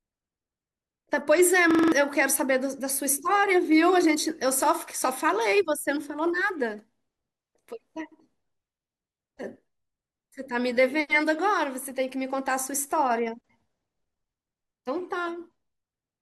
Tá, pois é, eu quero saber do- da sua história, viu? A gente, eu só, f- só falei, você não falou nada. Você tá me devendo agora, você tem que me contar a sua história. Então tá,